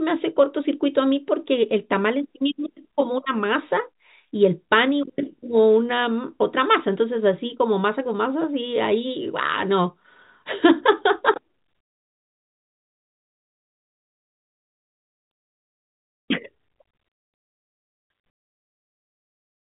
me hace cortocircuito a mí porque el tamal en sí mismo es como una masa y el pan igual es como una m- otra masa. Entonces así como masa con masa, así ahí, guau, no.